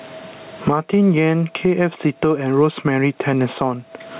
Martin Yan K F Seetoh and Rosemary Tessensohn